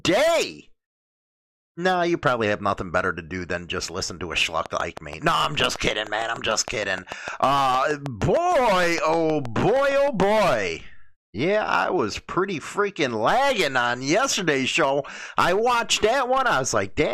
today. No, you probably have nothing better to do than just listen to a schluck like me. No, I'm just kidding, man. I'm just kidding. Uh, boy, oh boy, oh boy. Yeah, I was pretty freaking lagging on yesterday's show. I watched that one. I was like, damn,